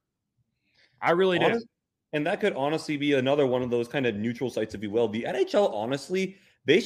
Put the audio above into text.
I really Honest, do. And that could honestly be another one of those kind of neutral sites, if you will. The NHL, honestly, they